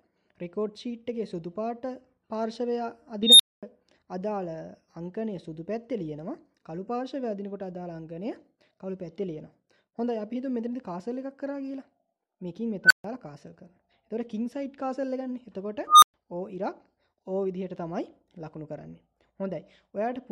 Record sheet එකේ සුදු පාට පාර්ශවය අදාළ අංකනය සුදු පැත්තේ ලියනවා කළු පාර්ශවය අදිනකොට අදාළ අංකනය කළු පැත්තේ ලියනවා. හොඳයි අපි හිතමු මෙතනදී කාසල් එකක් කරා කියලා. මේකින් මෙතන දාලා කාසල් කරනවා. එතකොට කිං සයිඩ් කාසල් එක ගන්න. එතකොට ඕ ඉරක් ඕ විදිහට තමයි ලකුණු කරන්නේ. හොඳයි. ඔයාට